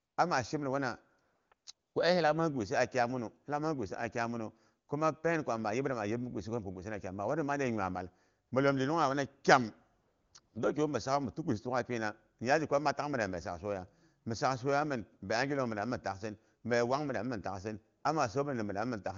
Ama shemin awana ko ai alaak mang gwisi a kyam wunu. Hi laak mang gwisi a kyam wunu. Kuma pen kwama yep da ma yepha mi gwisi gohina kyam. Ma warmin wana mang nyuaimal malom linungha kyam, dong kyom mi sa'gha mi tak gwihi tuga kyam a pina, nyagikwa maa tak mina nime sak soiya? Mi sak soiyamin, sak bei angilong mina mi mi takhin, mbei way nuna mi mi taksin? Ama me so pay ming mi mitakhin,